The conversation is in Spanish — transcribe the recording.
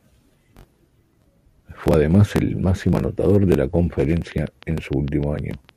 Fue además el máximo anotador de la conferencia en su último año.